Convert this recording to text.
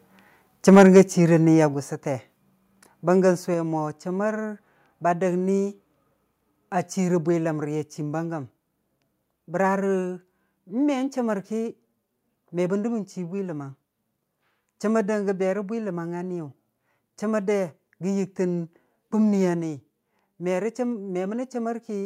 chəmmər ga chii rə niya gʊsʊte, bənggə sʊwe mo chəmmər ba dəg ni a chii rə bwi ləmri ə chiim ba gəm, bəra rə n'men chəmmər ki me bən dəmən chii bwi ləmmang, chəmmər də gə be rə bwiləmang a niyʊ, chəmmər de gə yɨgtən kumnii a ni, me rə chəm me mənə chəmmər ki,